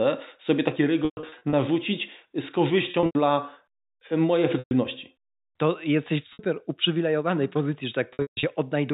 sobie taki rygor narzucić z korzyścią dla e, mojej efektywności. To jesteś w super uprzywilejowanej pozycji, że tak powiem, że się odnajdujesz